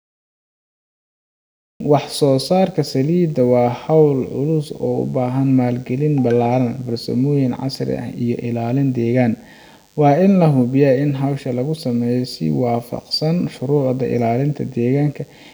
wahsoosarta salida waa hool culus oo ubaahan maal galin balaaran farsamooyin casri ah iyo ilaalin degaan. Waa in lahubiyo in howsha lagusameeyo shurucda ilaalinta degaanka.